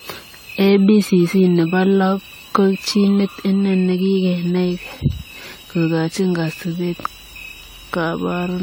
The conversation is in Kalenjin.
ABCC nepo loo ko ginit inegei nekikenai kokachiin kasupeet kabaruno